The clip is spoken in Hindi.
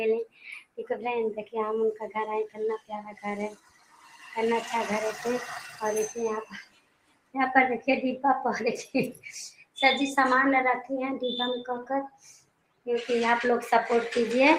ले लें देखो फ्रेंड देखिए हम उनका घर आए कितना प्यारा घर है कितना अच्छा घर है थे और देखिए यहाँ पर यहाँ पर देखिए डिब्बा पर देखिए सजी जी सामान रखे हैं डिब्बा में कहकर क्योंकि आप लोग सपोर्ट कीजिए